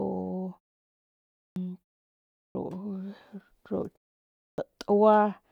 datua